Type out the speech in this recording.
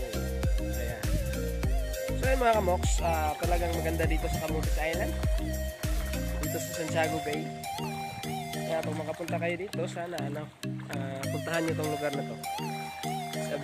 so ayan mga kamoks uh, talagang maganda dito sa Camotes Island dito sa Santiago Bay kaya kung makapunta kayo dito, sana ano, uh, puntahan nyo itong lugar na to. It's a